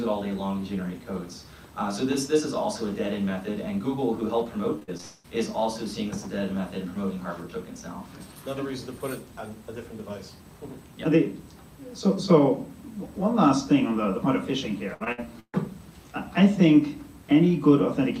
it all day long to generate codes. Uh, so this, this is also a dead-end method, and Google, who helped promote this, is also seeing this as a dead-end method and promoting hardware tokens now. Another reason to put it on a different device. yeah. so, so one last thing on the, the point of phishing here, right? I think any good authentication